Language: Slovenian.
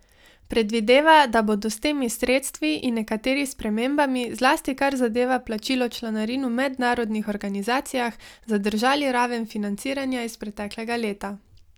Predvideva, da bodo s temi sredstvi in nekateri spremembami, zlasti kar zadeva plačilo članarin v mednarodnih organizacijah, zadržali raven financiranja iz preteklega leta.